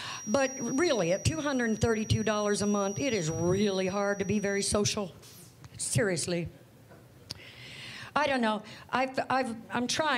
But really, at $232 a month, it is really hard to be very social. Seriously. I don't know. I've, I've, I'm trying.